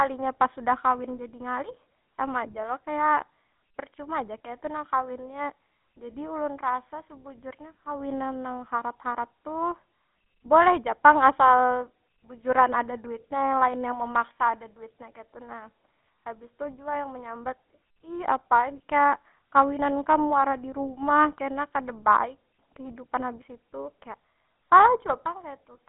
sekalinya pas sudah kawin jadi ngalih. Sama ja lo, kaya percuma ja kaytu nah kawinnya. Jadi ulun rasa sebujurnya kawinan nang harat- harat tuh, boleh ja pang asal bujuran ada duitnya. Lain nang memaksa ada duitnya kaytu nah. Habis tu jua yang menyambat, ih apa kawinan kam wara di rumah? Kena kada baik kehidupan habis itu. Kaya, salah jua pang kaytu,